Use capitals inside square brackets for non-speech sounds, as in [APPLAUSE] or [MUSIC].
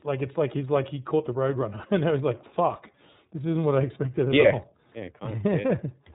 like. It's like he's like he caught the Roadrunner, [LAUGHS] and now he's like, "Fuck, this isn't what I expected at yeah, all." Yeah, kind of, yeah,